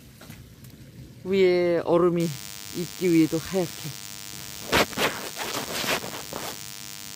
위에 얼음이 있기 위해도 하얗게